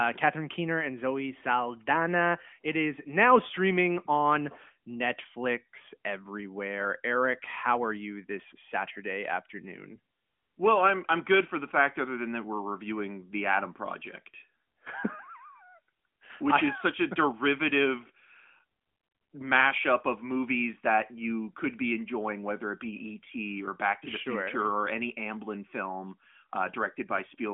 Catherine Keener, and Zoe Saldana. It is now streaming on Netflix everywhere. Eric, how are you this Saturday afternoon? Well, I'm I'm good for the fact, other than that we're reviewing the Adam Project, which I- is such a derivative mashup of movies that you could be enjoying, whether it be E.T. or Back to the sure. Future or any Amblin film uh, directed by mm-hmm. Spielberg